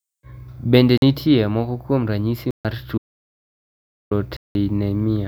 Bende ni tie moko kuom ranyisi mar tuo hypolipoproteinemia?